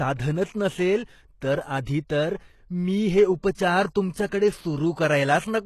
साधनच नसेल, तर आधी तर मी हे उपचार तुमच्याकडे सुरु करायलाच नको